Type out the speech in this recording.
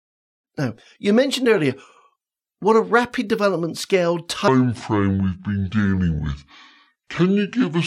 Now, you mentioned earlier what a rapid development scale time frame we've been dealing with. Can you give us